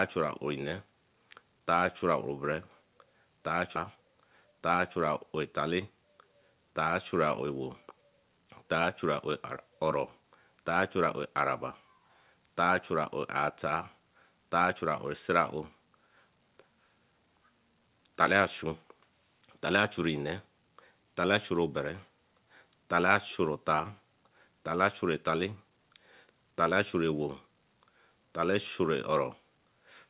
Tachu ore nne, tachu obere, tachu tachu otale, tchu ewo, tachu oro, tachu araba, tachu atar, tachu siraou, tale achun, tale achuri nne, tale achuri obere, tari achuri otar, tale achuri otale, tale achuri ewo, tale achuri oro,